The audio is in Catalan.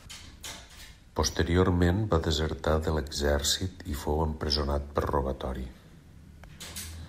Posteriorment va desertar de l'exèrcit i fou empresonat per robatori.